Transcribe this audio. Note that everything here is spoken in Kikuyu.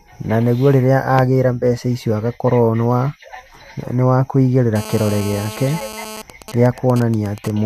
Na nĩguo rĩrĩa agĩra mbeca icio agakorwo nĩ wa kũigĩrĩra kĩrore gĩake gĩa kuonania atĩ